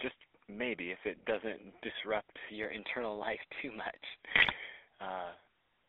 just maybe, if it doesn't disrupt your internal life too much, uh,